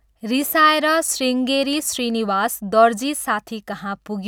रिसाएर श्रीङ्गेरी श्रीनिवास दर्जी साथीकहाँ पुग्यो।